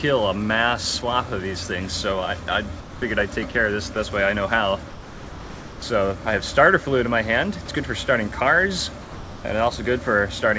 kill a mass swath of these things so i, I figured i'd take care of this the best way i know how so I have starter fluid in my hand. It's good for starting cars and also good for starting